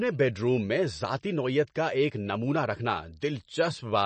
bed room میں ذاتی نوعیت کا ایک نمونہ رکھنا دلچسپ